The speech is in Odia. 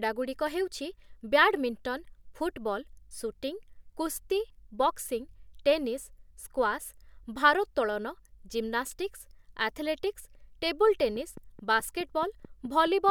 କ୍ରୀଡ଼ାଗୁଡ଼ିକ ହେଉଛି ବ୍ୟାଡମିଣ୍ଟନ, ଫୁଟବଲ, ସୁଟିଂ, କୁସ୍ତି, ବକ୍ସିଂ, ଟେନିସ୍, ସ୍କ୍ୱାସ୍, ଭାରୋତ୍ତୋଳନ, gymnastics, athletics, table tennis, basketball, volleyball